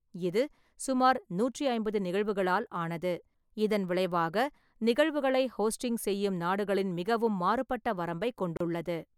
இது சுமார் நூற்றி ஐம்பது நிகழ்வுகளால் ஆனது, இதன் விளைவாக, நிகழ்வுகளை ஹோஸ்டிங் செய்யும் நாடுகளின் மிகவும் மாறுபட்ட வரம்பைக் கொண்டுள்ளது.